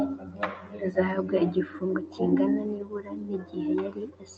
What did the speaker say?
azahabwa igifungo kingana nibura n igihe yari